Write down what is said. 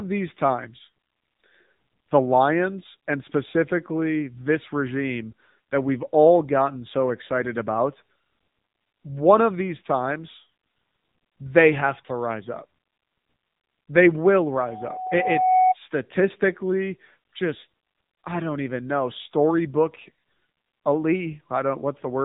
these times, the Lions and specifically this regime that we've all gotten so excited about, one of these times they have to rise up. They will rise up. It, it statistically just I don't even know storybook Ali. I don't what's the word